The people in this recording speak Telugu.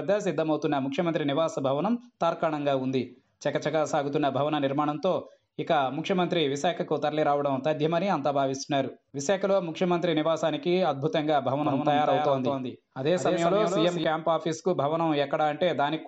వద్ద సిద్ధమవుతున్న ముఖ్యమంత్రి నివాస భవనం తార్కాణంగా ఉంది చకచకా సాగుతున్న భవన నిర్మాణంతో ఇక ముఖ్యమంత్రి విశాఖకు తరలి రావడం తథ్యమని అంతా భావిస్తున్నారు విశాఖలో ముఖ్యమంత్రి నివాసానికి అద్భుతంగా భవనం తయారవుతోంది అదే సమయంలో సీఎం క్యాంప్ ఆఫీస్కు భవనం ఎక్కడ అంటే దానికి